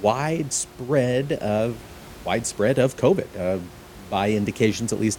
widespread of widespread of COVID. Uh, by indications, at least